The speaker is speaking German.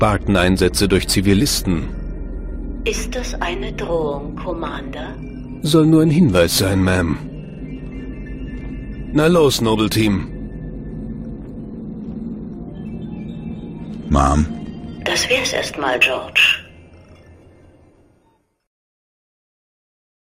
Spartan-Einsätze durch Zivilisten. Ist das eine Drohung, Commander? Soll nur ein Hinweis sein, Ma'am. Na los, Noble Team. Mom? Das wär's erstmal, George.